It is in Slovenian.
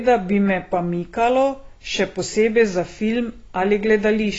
bi me pa mikalo, še posebej za film ali gledališče.